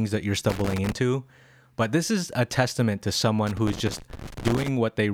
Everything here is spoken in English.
that you're stumbling into but this is a testament to someone who's just doing what they